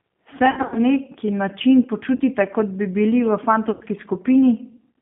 Se na neki način počutite, kot bi bili v fantovski skupini?